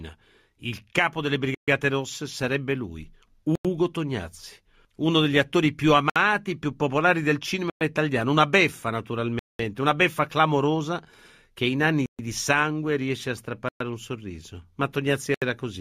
– il capo delle Brigate Rosse sarebbe lui, Ugo Tognazzi, uno degli attori più amati, e più popolari del cinema italiano. Una beffa, naturalmente, una beffa clamorosa che in anni di sangue riesce a strappare un sorriso. Ma Tognazzi era così,